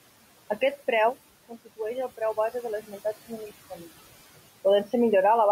Aquest preu constitueix el preu base de l'esmentat subministrament, podent-se millorar a la